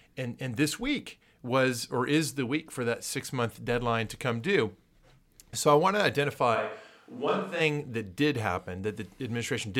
And, and this week was or is the week for that six month deadline to come due. So I want to identify one thing that did happen that the administration did